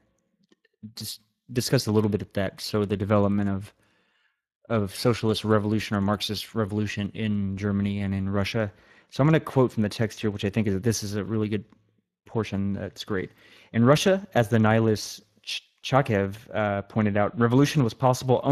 just discuss a little bit of that. So the development of of socialist revolution or Marxist revolution in Germany and in Russia. So I'm going to quote from the text here, which I think is this is a really good portion. That's great. In Russia, as the nihilist Ch- Tkachev uh, pointed out, revolution was possible